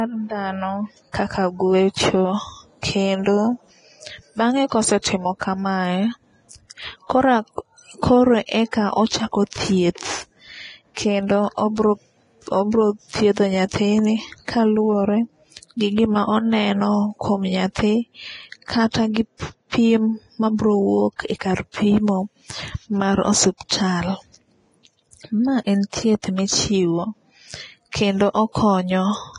dhano kaka gwecho kendo bang'e kosetimo kamae kore kore eka ochako thieth kendo obro obro thiedho nyathini kaluwore gi gima oneno kuom nyathi kata gi pim mabro wuok e kar pimo mar osiptal. Ma en thieth michiwo kendo okonyo